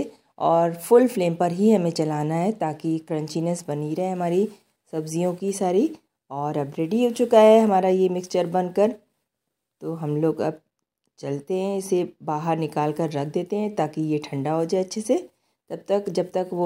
और full flame पर ही हमें चलाना है ताकि क्रंचीनेस बनी रहे हमारी सब्जियों की सारी और अब रेडी हो चुका है हमारा ये मिक्सचर बनकर तो हम लोग अब चलते हैं इसे बाहर निकाल कर रख देते हैं ताकि ये ठंडा हो जाए अच्छे से तब तक जब तक वो